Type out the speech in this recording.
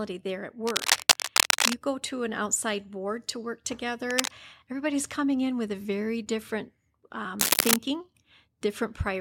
there at work you go to an outside board to work together everybody's coming in with a very different um, thinking, different